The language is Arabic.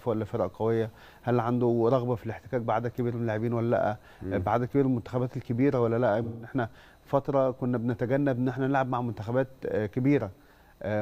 ولا فرقه قويه هل عنده رغبه في الاحتكاك بعدد كبير من اللاعبين ولا لا آه، بعدد كبير من المنتخبات الكبيره ولا لا يمكن احنا فتره كنا بنتجنب ان احنا نلعب مع منتخبات آه، كبيره آه،